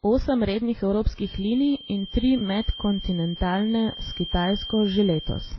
Osem rednih evropskih linij in tri medkontinentalne s Kitajsko že letos.